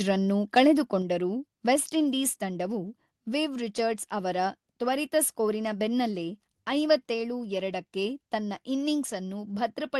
ಕಳೆದುಕೊಂಡರೂ, West Indies ತಂಡವು, Viv Richards ಅವರ ತ್ವರಿತ ಸ್ಕೋರಿನ ಬೆನ್ನಲ್ಲೇ ೫೭/೨ಕ್ಕೆ ತನ್ನ ಇನ್ನಿಂಗ್ಸ್ಅನ್ನು